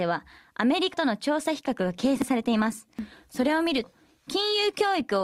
ではアメリカとの調査比較が掲載されています。ん、それを見ると金融教育を